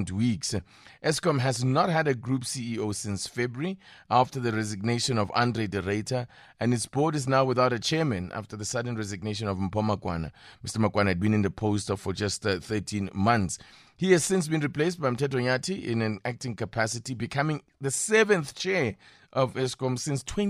weeks. Eskom has not had a group CEO since February after the resignation of André de Ruyter, and its board is now without a chairman after the sudden resignation of Mpho Makwana. Mr. Makwana had been in the post for just uh, 13 months. He has since been replaced by Mteto Nyati in an acting capacity, becoming the seventh chair of Eskom since